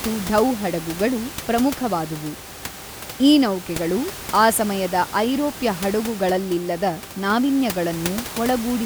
dhow ಹಡಗುಗಳು ಪ್ರಮುಖವಾದವು ಈ ನೌಕೆಗಳು ಆ ಸಮಯದ ಐರೋಪ್ಯ ಹಡಗುಗಳಲ್ಲಿಲ್ಲದ ನಾವೀನ್ಯಗಳನ್ನು